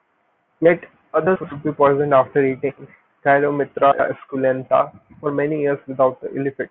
Yet others would be poisoned after eating "Gyromitra esculenta" for many years without ill-effects.